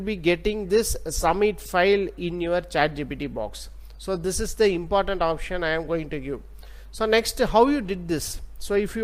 be getting this submit file in your ChatGPT box so this is the important option I am going to give so next how you did this so if you